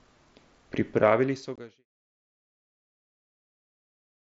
Pripravili so ga že, a ne preveč uspešno.